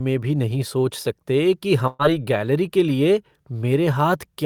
में भी नहीं सोच सकते कि हमारी गैलरी के लिए मेरे हाथ